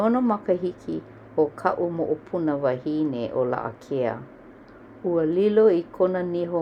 'eono makahiki o ka'u mo'opunawahine 'o La'akeo. Ua lilo i kona niho